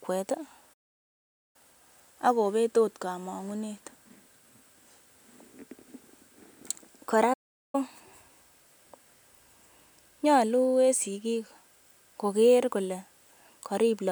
lakwet ak kobet ot komong'unet. Kora nyolu en sigik koger kole korib